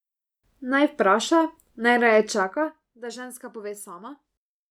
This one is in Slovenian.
Naj vpraša, naj raje čaka, da ženska pove sama?